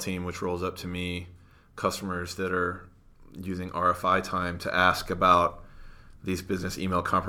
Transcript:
team, which rolls up to me, customers that are using RFI time to ask about these business email